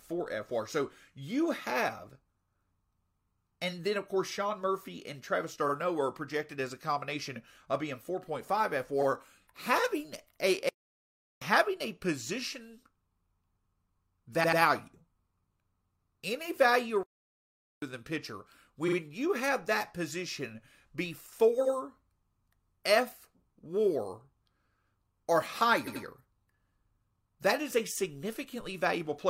FWAR. So you have and then, of course, Sean Murphy and Travis d'Arnaud are projected as a combination of being 4.5 FWAR having a, having a position value, any value around than pitcher, when you have that position before F war or higher, that is a significantly valuable